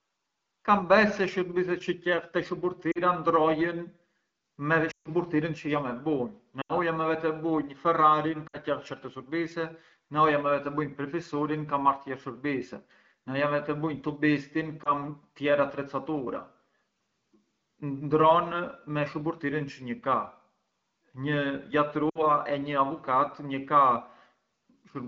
Kam bes se shurbiset çë qell te shuburtira ndërrojën me shuburtirën çë jam e bunj, na u jam e vete bunj ferrarin qell certi shurbise, na u vete bunj prufisurin ka marr tjerë shurbise, na vete bunj tubistin kam tjerë attrezzatura, ndërron me shuburtirën çë një ka, një jatrua e një avukat një ka